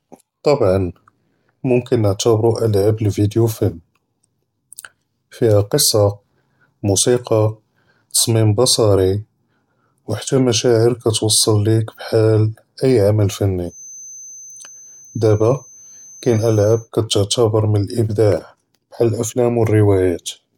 טַבְּעָא מֻכְתַּר נַעְתַבְּרוּ אֻלְעַאב אֶלְפִידִיוּ פִּי-הִיָּה קִסָּה, מֻסִיקָה, תַּצְמִים בִּצְ'רִי וְחַתּّى מַשָׁاعִיר כִּתְווַסֵּל לְיִכּ בְּחֵאל אَي עֻמַל פִּנִּי, דַּאבָּא קַאֵן אֻלְעַאב כּתְעַתַּבֵּר מִן אֶלְאִבְדָاع בְּחֵאל אֶלְאֻלּוּם וְאֶלְרِוַايַאת.